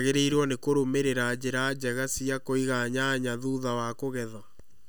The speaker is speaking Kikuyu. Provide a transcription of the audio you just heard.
magĩrĩirũo nĩ Kũrũmĩrĩra njĩra njega cia kũiga nyanya thutha wa kũgetha.